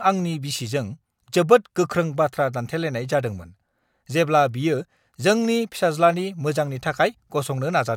आंनि बिसिजों जोबोद गोख्रों बाथ्रा दान्थेलायनाय जादोंमोन, जेब्ला बियो जोंनि फिसाज्लानि मोजांनि थाखाय गसंनो